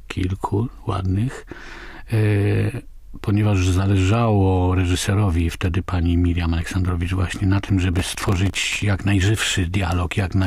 kilku ładnych, E, ponieważ zależało reżyserowi, wtedy pani Miriam Aleksandrowicz, właśnie na tym, żeby stworzyć jak najżywszy dialog, jak